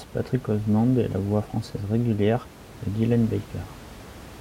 Patrick Osmond est la voix française régulière de Dylan Baker.